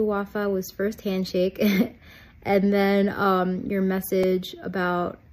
Wafaa was first handshake and then um, your message about